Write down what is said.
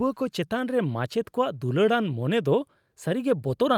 ᱠᱚ ᱪᱮᱛᱟᱱ ᱨᱮ ᱢᱟᱪᱮᱫ ᱠᱚᱣᱟᱜ ᱫᱩᱞᱟᱹᱲᱟᱱ ᱢᱚᱱᱮ ᱫᱚ ᱥᱟᱹᱨᱤᱜᱮ ᱵᱚᱛᱚᱨᱟᱱᱟᱜ